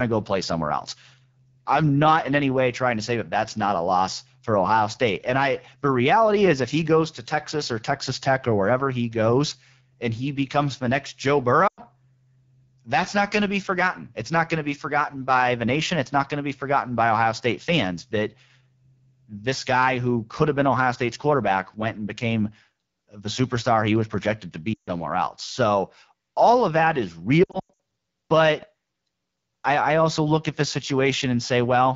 to go play somewhere else. I'm not in any way trying to say that that's not a loss for Ohio State. And I the reality is if he goes to Texas or Texas Tech or wherever he goes and he becomes the next Joe Burrow, that's not going to be forgotten. It's not going to be forgotten by the nation. It's not going to be forgotten by Ohio State fans that this guy who could have been Ohio State's quarterback went and became the superstar he was projected to be somewhere else. So all of that is real, but I, I also look at the situation and say, well,